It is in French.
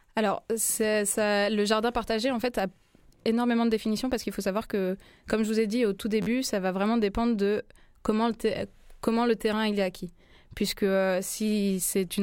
Alors, le jardin partagé, en fait, a énormément de définitions parce qu'il faut savoir que, comme je vous ai dit au tout début, ça va vraiment dépendre de comment le, comment le terrain il est acquis puisque euh, si c'est une